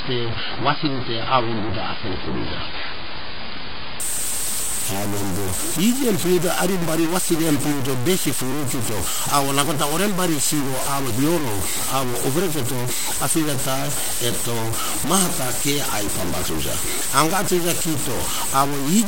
te wasiri te awo umbuto afere kuruja amo ombo iji puto arimbari wasiri em puvuto besi furo kito awo nangota orembari siro awo eora awo owereketo afije ta eto mahata ke ae pambatuza angatuza kito awo ifu